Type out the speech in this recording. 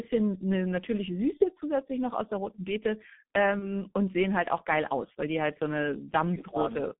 bisschen eine natürliche Süße zusätzlich noch aus der roten Beete ähm, und sehen halt auch geil aus, weil die halt so eine samtrote